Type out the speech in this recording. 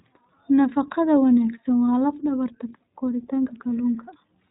Nafaqada wanaagsan waa laf dhabarta koritaanka kalluunka.